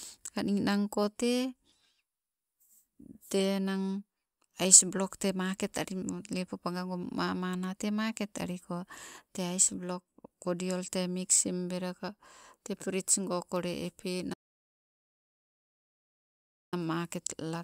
enang aisblok te maket aliko. Tee aisblok kodiol te mixim bela ka tee, prits go kole epanang maket